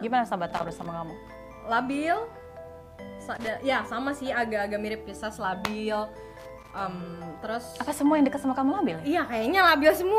Gimana sahabat Taurus sama kamu? Labil, ya sama sih agak-agak mirip Pisces labil Um, terus apa semua yang dekat sama kamu labil? Iya kayaknya labil semua